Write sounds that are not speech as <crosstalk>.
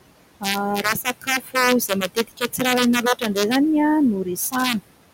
<hesitation> Raha sakafo zay matetika tsy rarahiana loatra indray zany a no resahana,